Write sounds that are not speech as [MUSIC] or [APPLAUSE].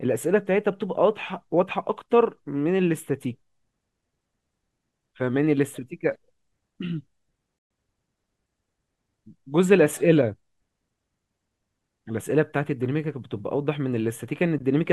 الاسئله بتاعتها بتبقى واضحه واضحه اكتر من الاستاتيك فاهماني الاستاتيكا [CLEARS THROAT] جزء الاسئله الاسئله بتاعت الديناميكا كانت بتبقى اوضح من الاستاتيكا ان الديناميكا